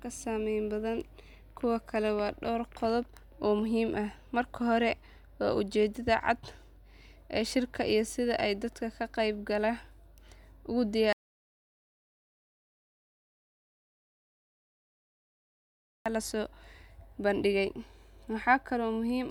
ka saameyn badan kuwa kale waa dhowr qodob oo muhiim ah. Marka hore waa ujeeddada cad ee shirka iyo sida ay dadka ka qaybgalaya ugu diyaarsan la soo bandhigay. Waxaa kaloo muhiim